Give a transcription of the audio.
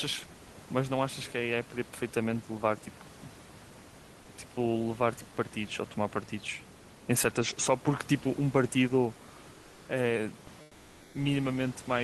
achas, mas não achas que a AI podia perfeitamente levar tipo, tipo, levar tipo partidos ou tomar partidos em certas, só porque tipo um partido é minimamente mais